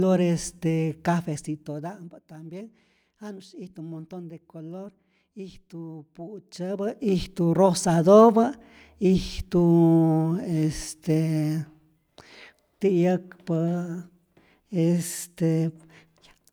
este cafecitota'mpä tambien, janusy ijtu monton de color, ijtu pu'tzyäpä, ijtu rosatopä, ijtu estee ti'yäkpa estee.